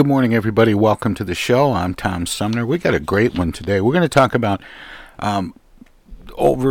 morning, everybody. Welcome to the show. I'm Tom Sumner. We got a great one today. We're going to talk about um,